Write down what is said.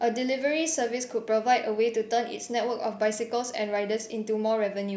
a delivery service could provide a way to turn its network of bicycles and riders into more revenue